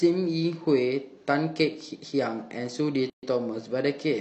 SIM Yi Hui Tan Kek Hiang and Sudhir Thomas Vadaketh